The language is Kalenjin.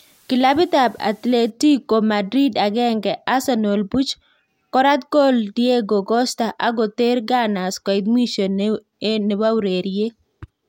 Kilabit ab Atletico Madrid Agenge, Asernal buch, Korat kol Diego Costa ak koter "gunners" koit mwisho ne ureriret